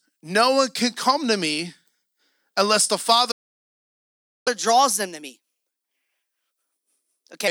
No one can come to me unless the Father draws them to me. Okay,